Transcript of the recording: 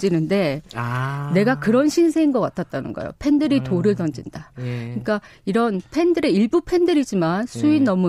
던지는데 아. 내가 그런 신세인 것 같았다는 거예요. 팬들이 음. 돌을 던진다. 예. 그러니까 이런 팬들의 일부 팬들이지만 수위 예. 넘은